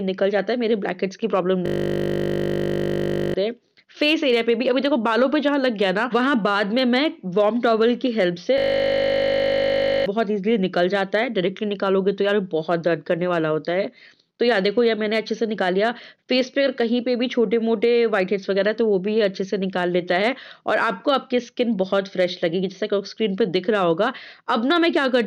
निकल जाता है मेरे ब्लैक हेड्स की प्रॉब्लम जाते हैं फेस एरिया पे भी अभी देखो बालों पे जहाँ लग गया ना वहाँ बाद में मैं वार्म टॉवल की हेल्प से बहुत इजिली निकल जाता है डायरेक्टली निकालोगे तो यार बहुत दर्द करने वाला होता है तो यहाँ देखो यह मैंने अच्छे से निकाल लिया फेस पे अगर कहीं पे भी छोटे मोटे व्हाइट हेड्स वगैरह तो वो भी अच्छे से निकाल लेता है और आपको आपकी स्किन बहुत फ्रेश लगेगी जैसा कि स्क्रीन पे दिख रहा होगा अब ना मैं क्या करती